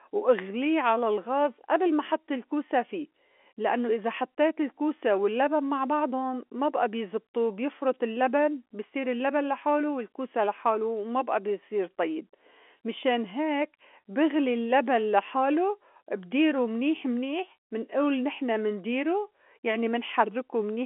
و إغلي على الغاز أبل ما حط الكوسا في لإنّو إذا حطيت الكوسا واللّبن مع بعضُن ما بئى بيزبطو بيفرُط اللّبن بصير اللّبن لحالو والكوسا لحالو وما بئى بي صير طيّب مِشان هيك بِغلي اللّبن لحالو بديرو منيح منيح منئول نحن منديرو يعني منحرّكو منيح